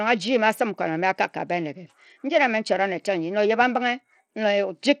nong aji-m, a-sim nkonn a-meh akak ka nsi Bendeghe Nji na me nchorano etek nji na oyeba-mbinghe, na ejik,